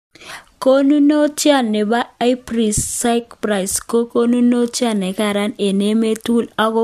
Konunotiat nepo Emporis Skyscraper ko konunotiat ne karan eng emet tugul ogot